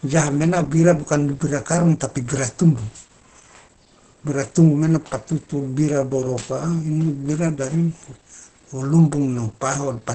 jaha mena bira bukan bira karong tapi bira tumbu bira tumbu mena patutu bira doroka ini bira dari lumbung no paho de